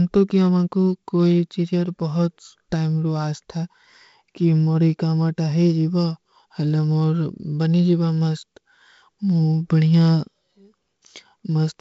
ଚେଂତୋ କି ଅମାଂକୋ କୋଈ ଚୀଜର ବହୁତ ଟାଇମ ଲୁଆ ଆଜ ଥା କି ମୋରୀ କାମଟା ହୈ ଜୀଵା, ହଲେ ମୋର ବନୀ ଜୀଵା ମସ୍ତ, ମୁଝେ ବଢିଯା, ମସ୍ତ